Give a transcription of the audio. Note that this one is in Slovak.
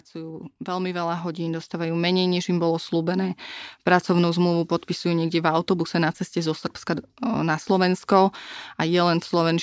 pracujú veľmi veľa hodín, dostávajú menej, než im bolo slúbené. Pracovnú zmluvu podpisujú niekde v autobuse na ceste zo Srbska e, na Slovensko a je len v Slovenčine,